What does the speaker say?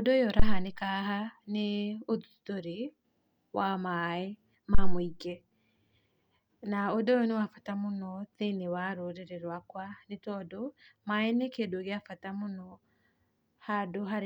Ũndũ ũyũ ũrahanĩka haha nĩ ũthundũri wa maĩ ma mũingĩ, na ũndũ ũyũ nĩ wabata mũno thĩinĩ wa rũrĩrĩ rwakwa nĩ tondũ maĩ nĩ kĩndũ gĩa bata mũno, handũ harĩ